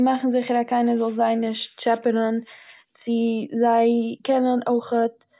מאכן זיכער אז קיינער זאל זיי נישט טשעפענען צו, זיי קענען אויכעט